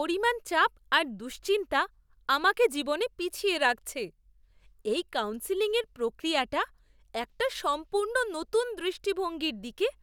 পরিমাণ চাপ আর দুশ্চিন্তা আমাকে জীবনে পিছিয়ে রাখছে। এই কাউন্সেলিংয়ের প্রক্রিয়াটা একটা সম্পূর্ণ নতুন দৃষ্টিভঙ্গির দিকে